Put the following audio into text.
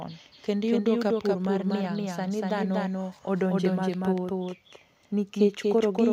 Kendo iyudo ka pur mar niang', sani dhano odonje mathoth. Nikech koro